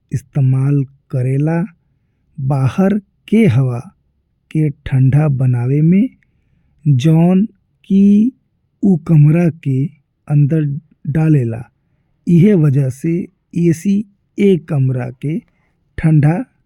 इस्तेमाल करेला बाहर के हवा के ठंडा बनावे में जौन कि ऊ कमरा के अंदर डालेला एह वजह से एसी एक कमरा के ठंडा